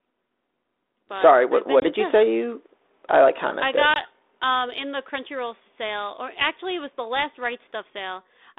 But Sorry, what, what did you say you? I like kind of missed I it. got um, in the Crunchyroll sale, or actually it was the last Right Stuf sale.